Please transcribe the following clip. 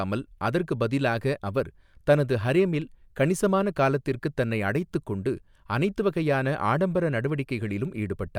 அதற்கு பதிலாக அவர்' 'தனது ஹரேமில் கணிசமான காலத்திற்குத் தன்னை அடைத்துக்கொண்டு, அனைத்து வகையான ஆடம்பர நடவடிக்கைகளிலும் ஈடுபட்டார்.